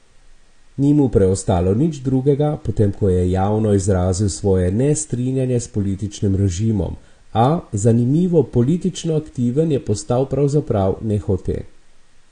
Ni mu preostalo nič drugega, potem ko je javno izrazil svoje nestrinjanje s političnim režimom, a, zanimivo, politično aktiven je postal pravzaprav nehote.